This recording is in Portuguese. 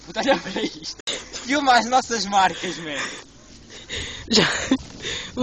puta, olha para isto. Filma as nossas marcas, man. Já. O